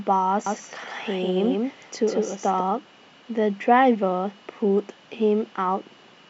bus came to A stop the driver pulled him out